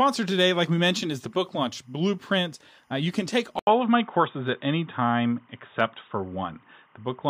sponsor today, like we mentioned, is the Book Launch Blueprint. Uh, you can take all of my courses at any time except for one. The Book